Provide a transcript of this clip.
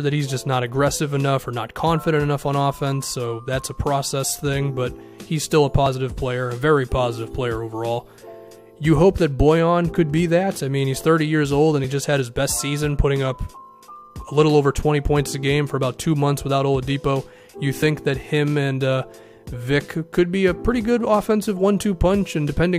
that he's just not aggressive enough or not confident enough on offense, so that's a process thing, but he's still a positive player, a very positive player overall you hope that Bojan could be that. I mean, he's 30 years old and he just had his best season, putting up a little over 20 points a game for about two months without Oladipo. You think that him and uh, Vic could be a pretty good offensive one-two punch, and depending